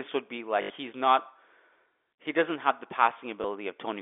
would be like he's not he doesn't have the passing ability of Toni